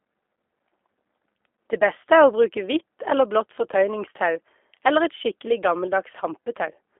Det beste er å bruke hvitt eller blått fortøyningstau eller et skikkelig gammeldags hampetau.